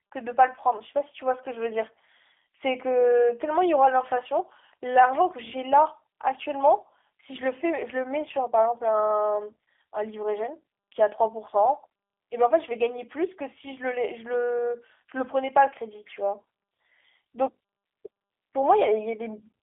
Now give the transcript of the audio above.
que de pas le prendre. Je sais pas si tu vois ce que je veux dire. C'est que tellement il y aura de l'inflation, l'argent que j'ai là actuellement, si je le fais, je le mets sur par exemple un, un livret jeune qui est à 3%, et ben en fait je vais gagner plus que si je le, lai- je le, je le prenais pas le crédit, tu vois. Donc pour moi, il y a, il y a des,